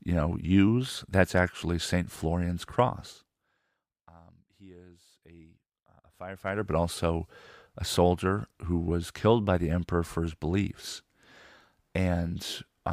you know, use, that's actually St. Florian's cross. Um, he is a, a firefighter, but also a soldier who was killed by the emperor for his beliefs. And